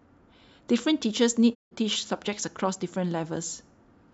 different teachers need teach subjects across different levels